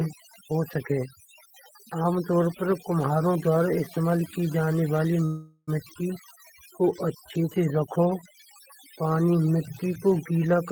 हो सके। आमतौर पर कुम्हारो द्वारा इस्तेमाल की जाने वाली मिट्टी को अच्छे से रखो पानी मिट्टी को गीला